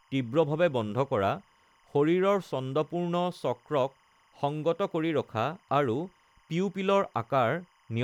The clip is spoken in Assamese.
তীব্ৰভাৱে বন্ধ কৰা, শৰীৰৰ ছন্দঃপূৰ্ণ চক্ৰক সংগত কৰি ৰখা আৰু পিউপিলৰ আকাৰ